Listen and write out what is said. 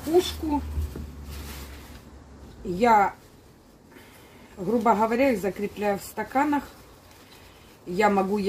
верхушку, я, грубо говоря, их закрепляю в стаканах. Я могу,